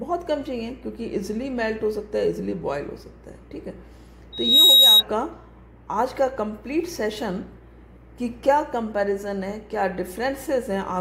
बहुत कम चाहिए क्योंकि इजिली मेल्ट हो सकता है इजिली बॉयल हो सकता है ठीक है तो ये हो गया आपका आज का कंप्लीट सेशन कि क्या कंपैरिजन है क्या डिफरेंसेस हैं